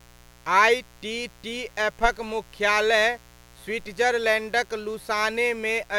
आईटीटीएफ'क मुख्यालय स्विट्जरलैण्डक लुसानेमे